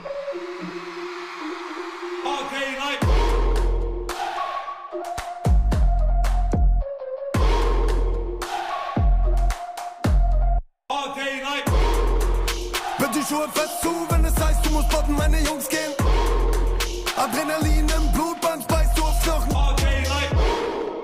day, night. All die Schuhe fest zu, wenn es heißt, du musst botten, meine Jungs gehen. Adrenalin im Blutband beißt du auf Knochen. All day, night.